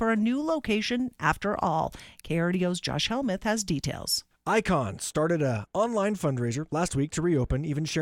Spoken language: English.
for a new location after all. KRDO's Josh Helmuth has details. Icon started a online fundraiser last week to reopen, even sharing